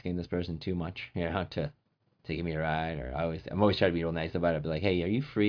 this person too much? You know, to to give me a ride, or I always I'm always trying to be real nice about it. Be like, hey, are you free